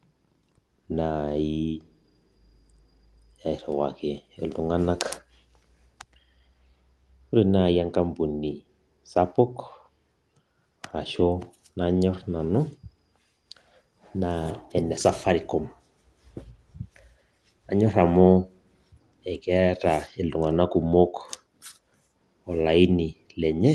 nai airiwaki ltunganak ore nai enkampuni sapuk ashu nanyor nanu na enesafaricom anyor amu keeta ltunganak kumok olaini lenye